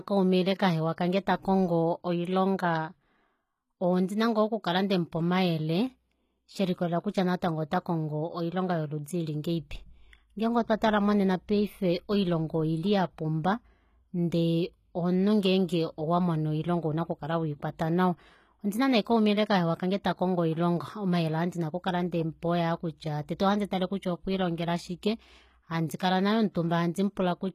kaume ile kahewa kange takongo ondina ngoo okukala ndeemupa omayele shelikwatelela kutya natango otakongo oilonga yoludi ili ngahelipi ngeenge otwa tala monena paife oilonga oili yapumba ndee omunhu ngenge owamono oilonga ouna okukala weikwata nawa ondina nee kaume kange ile kahewa kange takongo oilonga omayele aandina okukala ndeemupa oyaa kutya tete ohandi tale kutya okwe lilongela shike handi kala naye omutumba handi mupula